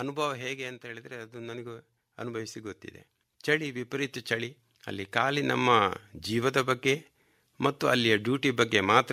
ಅನುಭವ ಹೇಗೆ ಅಂತ ಹೇಳಿದರೆ ಅದು ನನಗೂ ಅನುಭವಿಸಿ ಗೊತ್ತಿದೆ ಚಳಿ ವಿಪರೀತ ಚಳಿ ಅಲ್ಲಿ ಖಾಲಿ ನಮ್ಮ ಜೀವದ ಬಗ್ಗೆ ಮತ್ತು ಅಲ್ಲಿಯ ಡ್ಯೂಟಿ ಬಗ್ಗೆ ಮಾತ್ರ